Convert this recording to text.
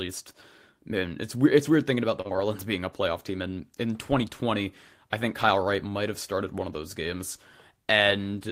least. And it's it's weird thinking about the Marlins being a playoff team. And in 2020, I think Kyle Wright might have started one of those games. And